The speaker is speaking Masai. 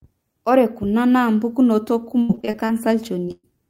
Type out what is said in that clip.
ore kuna na pukunoto kumok ecanser olchoni.